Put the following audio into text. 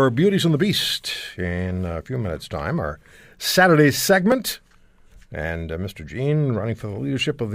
Beauties and the Beast in a few minutes' time, our Saturday segment. And uh, Mr. Jean running for the leadership of